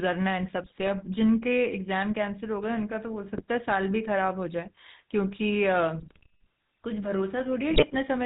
गुजरना इन सब से अब जिनके एग्जाम कैंसिल हो गए उनका तो हो सकता है साल भी खराब हो जाए क्योंकि अ, कुछ भरोसा थोड़ी है कितने समय